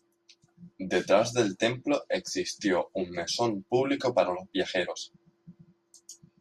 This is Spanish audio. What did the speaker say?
Detrás del templo existió un mesón público para los viajeros.